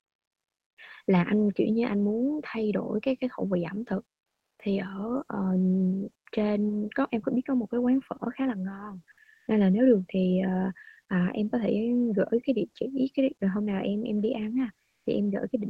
là anh kiểu như anh muốn thay đổi cái cái khẩu vị ẩm thực thì ở ờ, trên có em có biết có một cái quán phở khá là ngon nên là nếu được thì ờ, à, em có thể gửi cái địa chỉ cái rồi hôm nào em em đi ăn ha thì em gửi cái định